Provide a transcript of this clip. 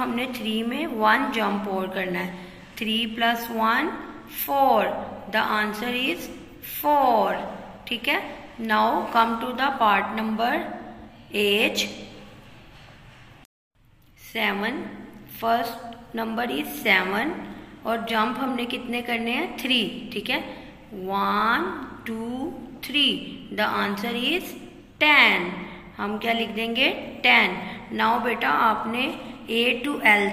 हमने थ्री में one jump और करना है three plus one four the answer is four ठीक है now come to the part number H seven first number is seven और जंप हमने कितने करने हैं थ्री ठीक है one two three the answer is ten हम क्या लिख देंगे टेन नाउ बेटा आपने ए टू एल